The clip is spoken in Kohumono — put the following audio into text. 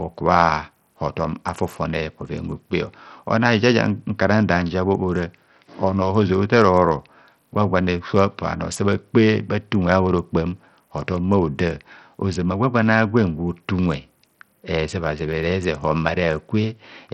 kubha hotom a'fofone bhoven okpe. Ona eja ja nkara nda njabho ora onor ojo tar oro gwagwane fa hopa bhanor sabha kpe bhate inwe bhabhoro kpam hotom bhohaoda ozama gwa gwa ne agwen gwo te unwe ezep a zep ere zep homare akwe